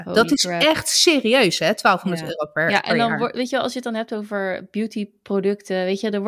dat is echt serieus, hè? 1200 euro per jaar. Ja, en dan wordt, weet je, als je het dan hebt over beautyproducten, weet je, er